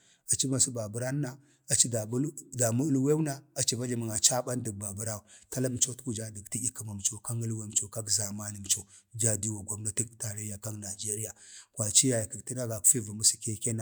aci damasa babəran na aci damə əlwewna aci va jləmən acaban dən babərau, tala əmcotku daa dən tədya kəmamco kan əlwek zamanəmco jaa diwa gomnatək taraiiya nigeria kwaci əncani təna gakfe va məsək keke